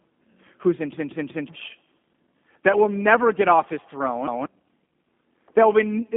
who's in charge that will never get off his throne, that will, be,